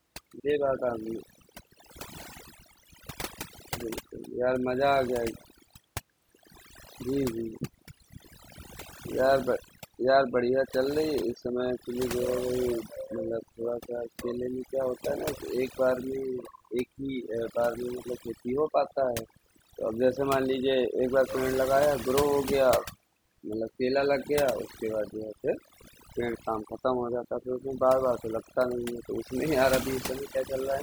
ये बात आपने बिल्कुल यार मजा आ गया जी जी यार ब, यार बढ़िया चल रही है इस समय एक्चुअली जो है वही मतलब थोड़ा सा केले में क्या होता है ना कि एक बार में एक ही अ, बार में मतलब खेती हो पाता है तो अब जैसे मान लीजिए एक बार पेड़ लगाया ग्रो हो गया मतलब केला लग गया उसके बाद जो है फिर पेड़ काम खत्म हो जाता है फिर उसमें बार बार तो लगता नहीं है तो उसमें यार अभी इस समय क्या चल रहा है